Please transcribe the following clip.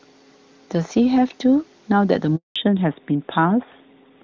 does he have to now that the motion has been passed